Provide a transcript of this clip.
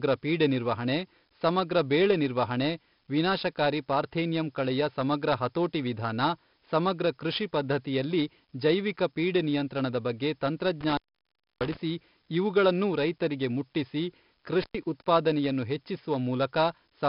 ಪೀಡೆ ನಿರ್ವಹಣೆ, ಸಮಗ್ರ ಬೇಳೆ ನಿರ್ವಹಣೆ, ವಿನಾಶಕಾರಿ ಪಾರ್ಥೇನಿಯಂ ಕಳೆಯ ಸಮಗ್ರ ಹತೋಟಿ ವಿಧಾನ, ಸಮಗ್ರ ಕೃಷಿ ಪದ್ಧತಿಯಲ್ಲಿ, ಜೈವಿಕ ಪೀಡೆ ನಿಯಂತ್ರಣದ ಬಗ್ಗೆ ತಂತ್ರಜ್ಞಾನವನ್ನು ಅಳವಡಿಸಿ ಇವುಗಳನ್ನೂ ರೈತರಿಗೆ ಮುಟ್ಟಿಸಿ ಕೃಷಿ ಉತ್ಪಾದನೆಯನ್ನು ಹೆಚ್ಚಿಸುವ ಮೂಲಕ